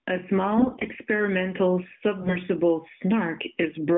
A small experimental submersible, "Snark", is brought